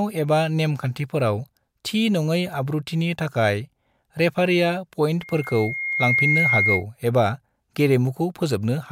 एबा नेम खान्थिफोराव थि नङै आब्रुथिनि थाखाय रेफारिआ पइन्टफोरखौ लांफिन्नो हागौ एबा गेलेमुखौ फोजोबनो